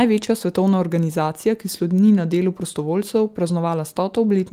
največja svetovna organizacija, ki sloni na delu prostovoljcev, praznovala stoto